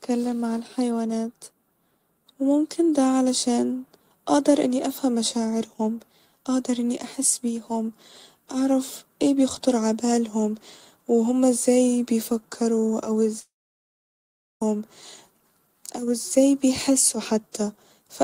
أتكلم مع الحيوانات وممكن ده علشان أقدر إني أفهم مشاعرهم ، أقدر إني أحس بيهم ، أعرف ايه بخطر عبالهم وهما ازاي بيفكروا أو ازاي أمورهم أو ازاي بيحسوا حتى ،